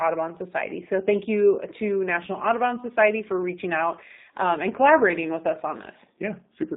Audubon Society. So thank you to National Audubon Society for reaching out um, and collaborating with us on this. Yeah, super